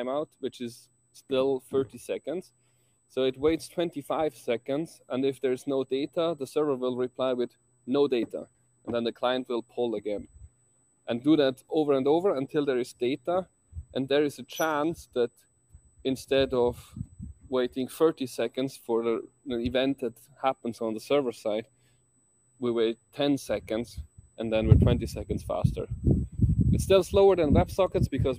timeout, which is still 30 seconds. So it waits 25 seconds, and if there's no data, the server will reply with no data, and then the client will poll again. And do that over and over until there is data, and there is a chance that instead of waiting 30 seconds for the, event that happens on the server side, we wait 10 seconds and then we're 20 seconds faster. It's still slower than WebSockets because